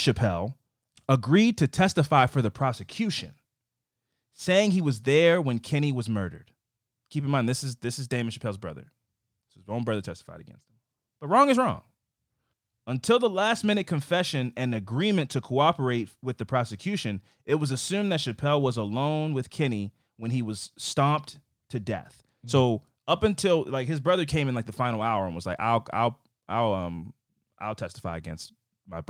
Chappelle agreed to testify for the prosecution, saying he was there when Kenny was murdered. Keep in mind, this is this is Damon Chappelle's brother. So his own brother testified against him. But wrong is wrong. Until the last minute confession and agreement to cooperate with the prosecution, it was assumed that Chappelle was alone with Kenny when he was stomped to death. Mm-hmm. So up until like his brother came in like the final hour and was like, I'll I'll I'll um I'll testify against my